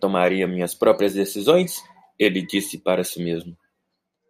tomaria minhas próprias decisões?", ele disse para si mesmo.